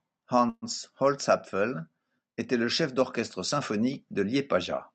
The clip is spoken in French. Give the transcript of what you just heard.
Hans Holzapfel, était le chef d'orchestre symphonique de Liepāja.